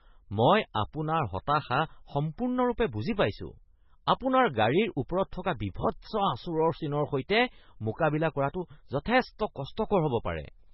মই আপোনাৰ হতাশা সম্পূৰ্ণৰূপে বুজি পাইছো। আপোনাৰ গাড়ীৰ ওপৰত থকা বীভৎস আচোঁৰৰ চিনৰ সৈতে মোকাবিলা কৰাটো যথেষ্ট কষ্টকৰ হ'ব পাৰে।